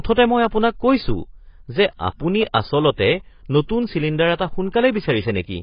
মুঠতে মই আপোনাক কৈছোঁ যে, আপুনি আচলতে নতুন চিলিণ্ডাৰ এটা সোনকালেই বিচাৰিছে নেকি? (গেছ এজেন্সীৰ